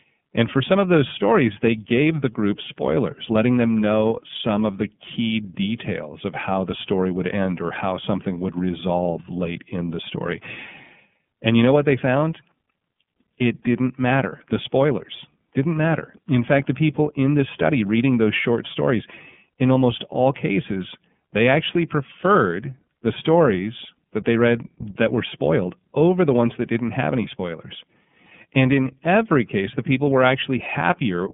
And for some of those stories, they gave the group spoilers, letting them know some of the key details of how the story would end or how something would resolve late in the story. And you know what they found? It didn't matter. The spoilers didn't matter. In fact, the people in this study reading those short stories, in almost all cases, they actually preferred the stories that they read that were spoiled over the ones that didn't have any spoilers. And in every case, the people were actually happier